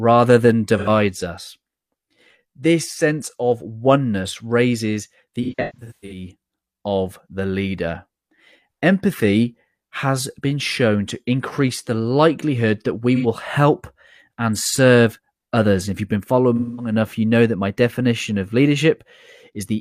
rather than divides us. This sense of oneness raises the empathy of the leader. Empathy has been shown to increase the likelihood that we will help and serve others. If you've been following enough, you know that my definition of leadership is the